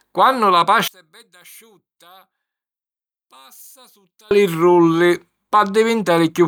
Quannu la pasta è bedda asciutta, passa sutta li rulli p'addivintari chiù